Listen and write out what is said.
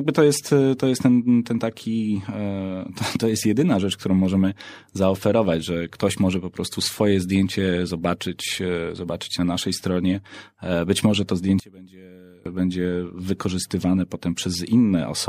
to jest, e, to jest ten, ten taki, e, to, to jest jedyna rzecz, którą możemy zaoferować, że ktoś może po prostu swoje zdjęcie zobaczyć, zobaczyć na naszej stronie. Być może to zdjęcie będzie, będzie wykorzystywane potem przez inne